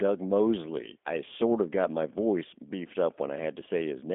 Doug Mosley. I sort of got my voice beefed up when I had to say his